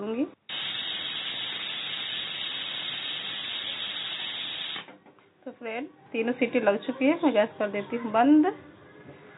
करूँगी तो फ्रेंड तीनों सीटी लग चुकी है मैं गैस कर देती हूँ बंद